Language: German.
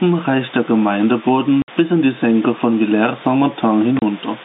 reicht der Gemeindeboden bis in die Senke von Villers-Saint-Martin hinunter.